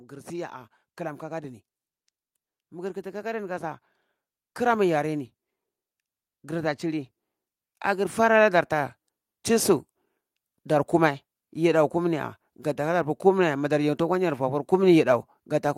gir si ya klan kakaduni mu gir kiti kakaduni kasa karamu yare ni girta chili agri furaye darta chi su dar kumai yidau kum ni ah gata hapur kum ni eh girta hapur kum ni madar yu tinye kwa yar vua kum yidau? Ga